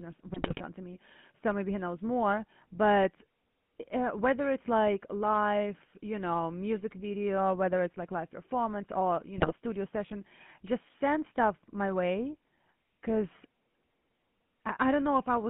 Winter, Wintersun to me, so maybe he knows more. But uh, whether it's like live, you know, music video, whether it's like live performance or, you know, studio session, just send stuff my way because I, I don't know if I was,